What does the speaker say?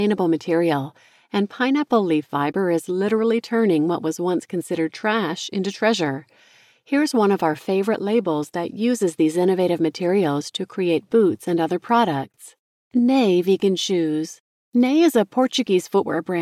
material, and pineapple leaf fiber is literally turning what was once considered trash into treasure. Here's one of our favorite labels that uses these innovative materials to create boots and other products. NAE Vegan Shoes. NAE is a Portuguese footwear brand